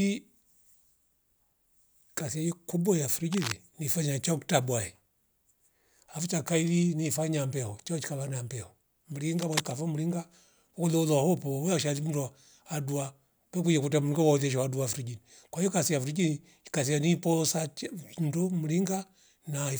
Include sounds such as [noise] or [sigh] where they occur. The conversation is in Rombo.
kaze yo kubwe ya friji ve ni fanya chauktabwae alafu cha kaili ni fanya mbeau chochka vana mbeo mringa weka vo mringa ulolo hopu yewashooza mndua hadwa penguye vuta mnguoli shawadua friji kwa hio kasi ya friji ni kazi niposatia [unintelligible] findu mringa na